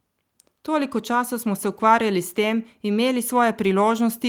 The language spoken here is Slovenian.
Toliko časa smo se ukvarjali s tem, imeli svoje priložnosti,